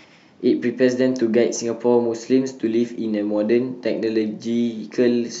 IT prepares them to guide Singapore Muslims to live in A modern technological